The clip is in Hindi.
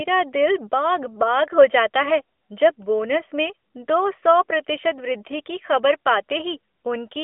दिल बाग बाग हो जाता है जब बोनस में दो सौ प्रतिशत वृद्धि की खबर पाते ही उनकी